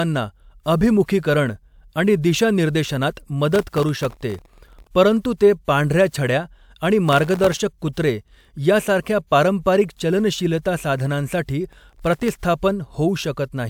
अभिमुखीकरण आणि दिशानिर्देशनात मदत करू शकते, परंतु ते पांढऱ्या छड्या आणि मार्गदर्शक कुत्रे यासारख्या पारंपारिक चलनशीलता साधनांसाठी प्रतिस्थापन होऊ शकत